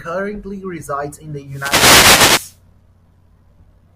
currently resides in the United States.